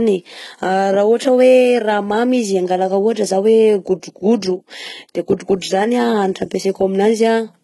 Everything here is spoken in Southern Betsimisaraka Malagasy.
zany e,raha ohatra hoe raha mamy izy angalaka ohatra zaho hoe: godrogodro, de godrogodro zany a hanitra ampeseko aminanjy a